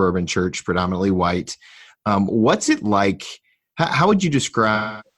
suburban church predominantly white um, what's it like how, how, would you describe